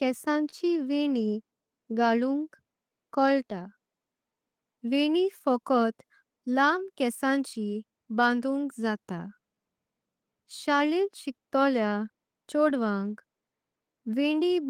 केंसांची वेण्णी घटुंक कोल्ता। वेण्णी फक़त लाम्ब केंसांची बांदुंक जातां। शेळांत शिकतोल्यां चोडवांक वेण्णी